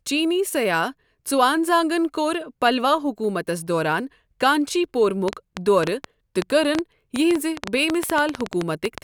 چیٖنی سیاح ژوانزانٛگن کوٚر پَلَوا حكوٗمتس دوران کانچی پورمک دورٕ تہٕ کٔرٕن یِہِنٛزِ بے مِثال حكوُمٕتٕکۍ